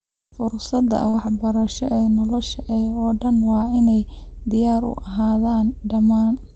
Fursadaha waxbarasho ee nolosha oo dhan waa inay diyaar u ahaadaan dhammaan.